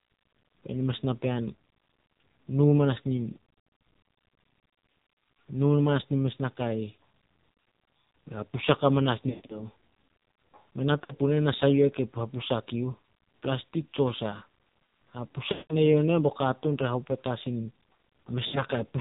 bein mes napean, nu manas nin- nu manas nin mes naka ih, be hapusak ne youh, mei nate puna nasa yu eh kei ha- hapusak yuh, plastic tsio sah. Hapusak ne youh nen bo katuun ri hapu petas in mes naka